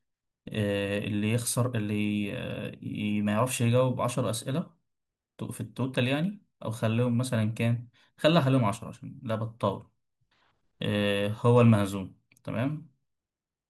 آه، اللي يخسر اللي آه، ي- ما يعرفش يجاوب عشر أسئلة تو- في التوتال يعني أو خليهم مثلا كام خليها خليهم عشرة عشان لعبة الطاولة آه، هو المهزوم تمام